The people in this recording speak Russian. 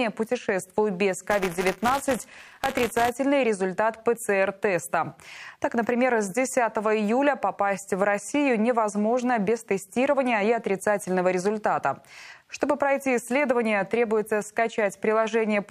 «Путешествую без COVID-19» отрицательный результат ПЦР-теста. Так, например, с 10 июля попасть в Россию невозможно без тестирования и отрицательного результата. Чтобы пройти исследование, требуется скачать приложение